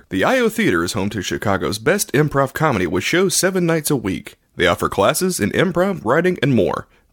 The IO Theater is home to Chicago's best improv comedy with shows seven nights a week. They offer classes in improv, writing, and more.